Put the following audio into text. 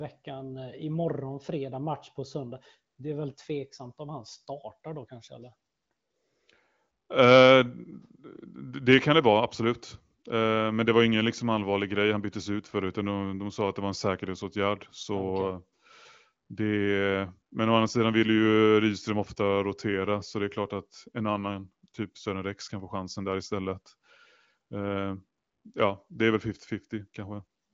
veckan imorgon, fredag, match på söndag. Det är väl tveksamt om han startar då kanske, eller? Eh, det kan det vara, absolut. Eh, men det var ingen liksom allvarlig grej han byttes ut för utan de, de sa att det var en säkerhetsåtgärd. Så okay. det, men å andra sidan vill ju Rydström ofta rotera så det är klart att en annan, typ Sören Rex, kan få chansen där istället. Eh, ja, det är väl 50-50 kanske.